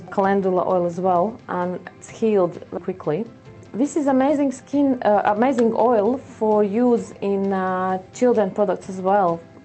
calendula oil as well, and it's healed very quickly. This is amazing skin, uh, amazing oil for use in uh, children products as well,